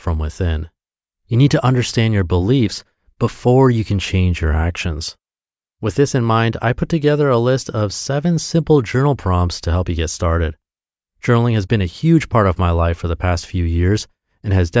from within. You need to understand your beliefs before you can change your actions. With this in mind, I put together a list of seven simple journal prompts to help you get started. Journaling has been a huge part of my life for the past few years and has